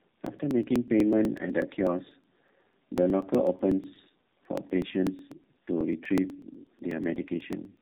after making payment at A kiosk the locker opens for patients to Retrieve their medication